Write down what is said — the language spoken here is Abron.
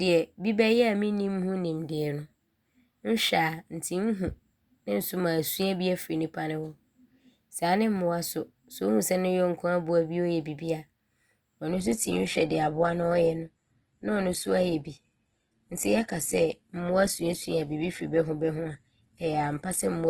deɛ bi bɛyɛ a menni hoo nimdeɛ no, nhwɛ a, ntim hu ne nso maasua bi afiri nnipa ne hɔ. Saa ne mmoa nso, sɛ ɔhu sɛ ne yɔnko aboa bi ɔreyɛ bibi a, ɔno so tim hwɛ deɛ aboa no ɔreyɛ ne ɔno so ayɛ bi. Nti yɛka sɛ, mmoa suasua bibi firi bɛ ho a, ɔyɛ ampa sɛ mmoa